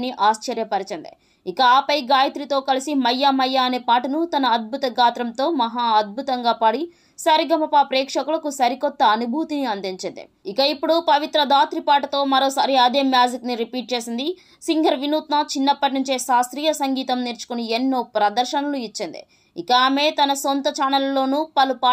ఆశ్చర్యపరిచింది ఇక ఆపై గాయత్రితో కలిసి మయ్యా మయ్యా అనే పాటను తన అద్భుత గాత్రంతో మహా అద్భుతంగా పాడి సరిగమప ప్రేక్షకులకు సరికొత్త అనుభూతిని అందించింది ఇక ఇప్పుడు పవిత్ర దాత్రి పాటతో మరోసారి అదే మ్యాజిక్ ని రిపీట్ చేసింది సింగర్ వినూత్న చిన్నప్పటి నుంచే శాస్త్రీయ సంగీతం నేర్చుకుని ఎన్నో ప్రదర్శనలు ఇచ్చింది ఇక ఆమె తన సొంత ఛానల్లోనూ పలు